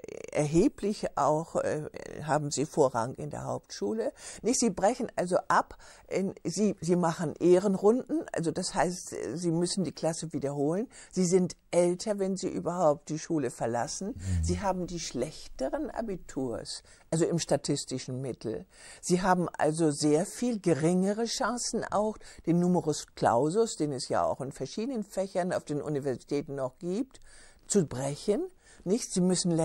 erheblich auch äh, haben sie Vorrang in der Hauptschule. Nicht, sie brechen also ab, in, sie, sie machen Ehrenrunden, also das heißt, sie müssen die Klasse wiederholen. Sie sind älter, wenn sie überhaupt die Schule verlassen. Mhm. Sie haben die schlechteren Abiturs, also im statistischen Mittel. Sie haben also sehr viel geringere Chancen auch, den Numerus Clausus, den es ja auch in verschiedenen Fächern auf den Universitäten noch gibt, zu brechen, nicht? Sie müssen